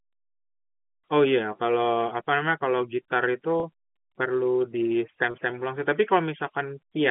Oh iya, kalau apa namanya kalau gitar itu perlu di stem-stem ulang sih. Tapi kalau misalkan